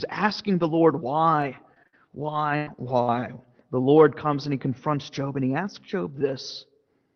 asking the Lord, why, why, why? The Lord comes and he confronts Job and he asks Job this.